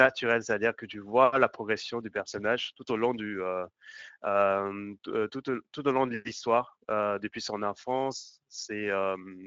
naturel, c'est-à-dire que tu vois la progression du personnage tout au long du euh, euh, tout, euh, tout au long de l'histoire euh, depuis son enfance, ses euh,